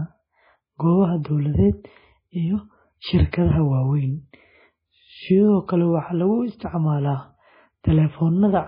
goobaha dowladeed, iyo shirkadaha waaweyn. Sidoo kale, waxaa lagu isticmaalaa taleefannada